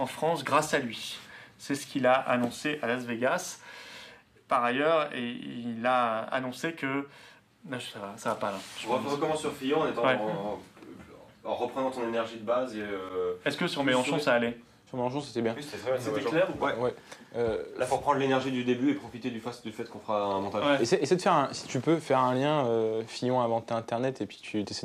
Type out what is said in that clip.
en France grâce à lui. C'est ce qu'il a annoncé à Las Vegas. Par ailleurs, et il a annoncé que... Non, ça va, va pas là. Je on recommence sur Fillon en, en, reprenant ton énergie de base. Euh, Est-ce que sur Mélenchon ça allait sur c'était bien. C'était clair ou pas ouais. Euh, Là, faut prendre l'énergie du début et profiter du, fait qu'on fera un montage. de faire, un, si tu peux, faire un lien euh, Fillon a inventé Internet et puis tu essaies